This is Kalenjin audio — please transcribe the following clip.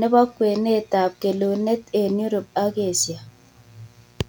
ne po kwenetap kelunet eng' Europe ak Asia